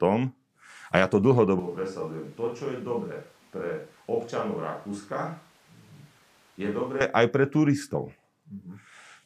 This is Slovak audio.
tom, a ja to dlhodobo presadzujem, to, čo je dobre pre občanov Rakúska, mhm. je dobre aj pre turistov. Mhm.